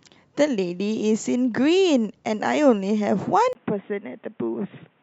that lady is in green and I only have one person at the booth